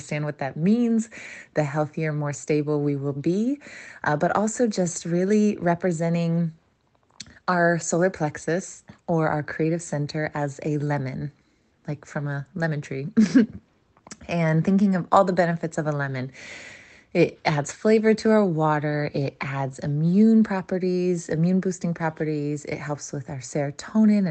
understand what that means, the healthier, more stable we will be. Uh, but also, just really representing our solar plexus or our creative center as a lemon, like from a lemon tree. and thinking of all the benefits of a lemon. It adds flavor to our water. It adds immune properties, immune boosting properties. It helps with our serotonin